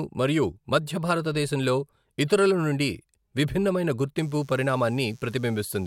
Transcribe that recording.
మరియు మధ్య భారతదేశంలో ఇతరుల నుండి విభిన్నమైన గుర్తింపు పరిణామాన్ని ప్రతిబింబిస్తుంది.